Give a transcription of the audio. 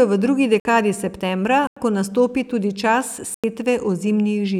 v drugi dekadi septembra, ko nastopi tudi čas setve ozimnih